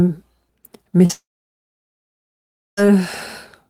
myslím